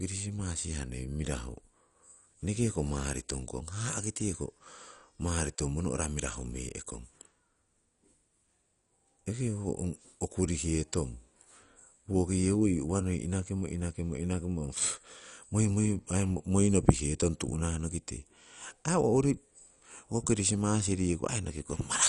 kirisimasi hiya noi mirahu, enekeko maritongkong haha'kiteko nohro maritommo no'ra mirahume'kong, roki ho ong okurihetong, woki yewo yii hiya noi inakimo, inakimo, inakimo moi moi aii moi nopihetong tu'nahnokite. Aii owo urii kirismasi riku aii nokikong marah